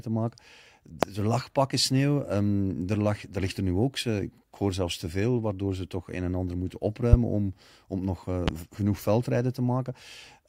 te maken. Er lag pakken sneeuw, um, er, lag, er ligt er nu ook. Ze, ik hoor zelfs te veel, waardoor ze toch een en ander moeten opruimen om, om nog eh, genoeg veldrijden te maken.